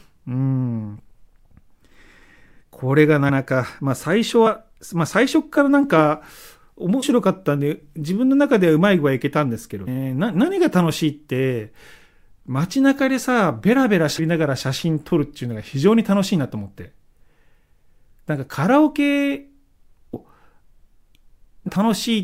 うん。これがななか、まあ最初は、まあ最初からなんか、おも白かったんで自分の中ではうまい具合いけたんですけどね何が楽しいって街中でさベラベラ喋りながら写真撮るっていうのが非常に楽しいなと思ってなんかカラオケを楽しい